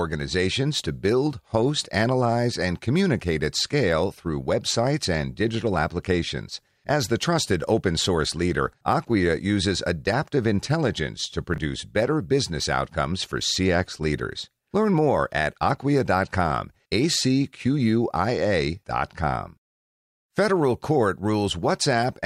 organizations to build, host, analyze, and communicate at scale through websites and digital applications. As the trusted open source leader, Acquia uses adaptive intelligence to produce better business outcomes for CX leaders. Learn more at acquia.com, A C Q U I A.com. Federal court rules WhatsApp